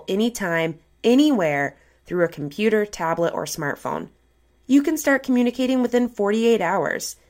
anytime, anywhere through a computer, tablet, or smartphone. You can start communicating within 48 hours.